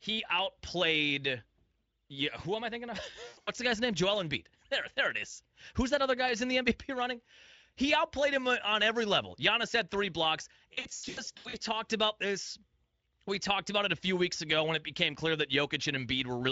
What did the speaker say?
He outplayed. Yeah, who am I thinking of? What's the guy's name? Joel Embiid. There, there it is. Who's that other guy who's in the MVP running? He outplayed him on every level. Giannis had three blocks. It's just, we've talked about this we talked about it a few weeks ago when it became clear that Jokic and Embiid were really